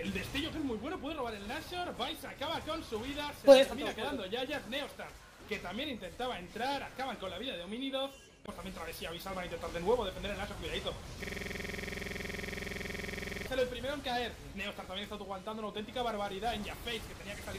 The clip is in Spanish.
El destello que es muy bueno, puede robar el Nashor. Vice acaba con su vida. Se pues, termina quedando pues. Yaya Neostar, que también intentaba entrar. Acaban con la vida de Hominidos pues también travesía avisar a intentar de nuevo defender el lazo, cuidadito, que ser el primero en caer, Neostar también está aguantando una auténtica barbaridad en face que tenía que salir